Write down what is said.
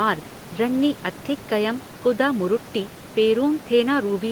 मार्ग रन्नी अथिक्कयम कुदामुरुट्टी पेरूनथेनारूवी